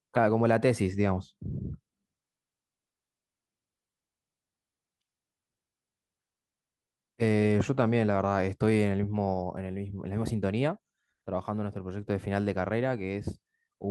Claro, como la tesis, digamos. Eh, yo también, la verdad, estoy en el mismo, en el mismo, en la misma sintonía, trabajando en nuestro proyecto de final de carrera, que es